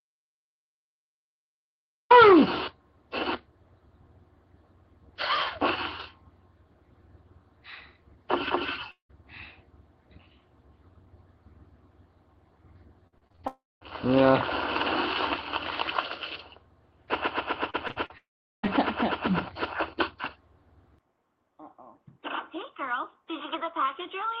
Yeah. Uh-oh. Hey, girls. Did you get the package earlier?